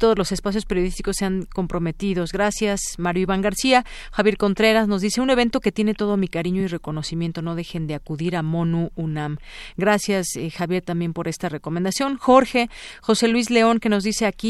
todos los espacios periodísticos sean comprometidos. Gracias, Mario Iván García. Javier Contreras nos dice un evento que tiene todo mi cariño y reconocimiento. No dejen de acudir a Monu UNAM. Gracias, eh, Javier, también por esta recomendación. Jorge, José Luis León, que nos dice aquí,